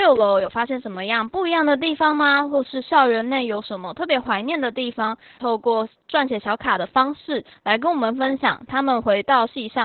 六楼有发现什么样不一样的地方吗？或是校园内有什么特别怀念的地方？透过撰写小卡的方式来跟我们分享他们回到戏上